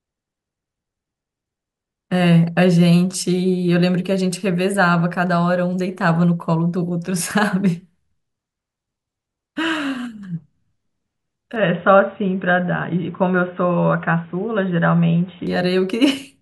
É, a gente. Eu lembro que a gente revezava, cada hora um deitava no colo do outro, sabe? É, só assim pra dar. E como eu sou a caçula, geralmente era eu que